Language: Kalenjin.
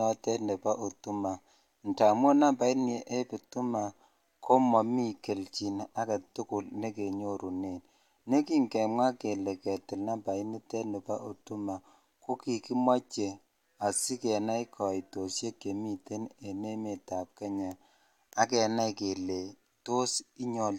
noteet nebo hutuma ndamuun nambait nieeb hutuma komomii kechin agetugul negenyoruneen negingemwaa kele ketiil namnait niteet nebo hutuma, kogigimoche asigenaii koitosheek chemiteen en emeet ab kenya ak kenai kele tos inyolchini